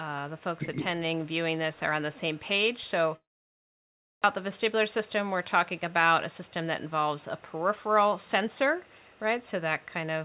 uh, the folks attending, viewing this, are on the same page. So about the vestibular system, we're talking about a system that involves a peripheral sensor, right? So that kind of